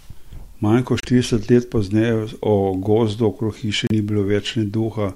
Manj kot štirideset let pozneje o gozdu okrog hiše ni bilo več ne duha